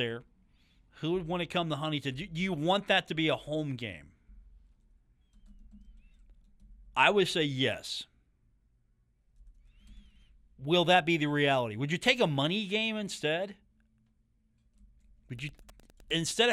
there? Who would want to come to Huntington? Do you want that to be a home game? I would say yes will that be the reality? Would you take a money game instead? Would you instead